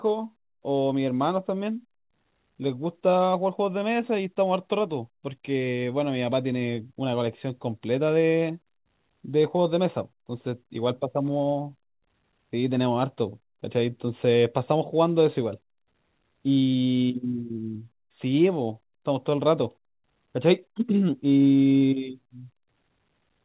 viejos o mis hermanos también. Les gusta jugar juegos de mesa y estamos harto rato, porque, bueno, mi papá tiene una colección completa de, de juegos de mesa. Entonces, igual pasamos, sí, tenemos harto, ¿cachai? Entonces, pasamos jugando eso igual. Y sí, po, estamos todo el rato, ¿cachai? Y